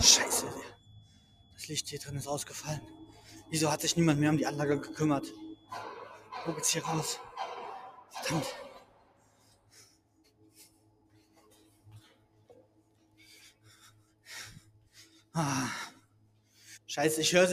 Scheiße. Das Licht hier drin ist ausgefallen. Wieso hat sich niemand mehr um die Anlage gekümmert? Wo geht's hier raus? Verdammt. Ah. Scheiße, ich höre sie.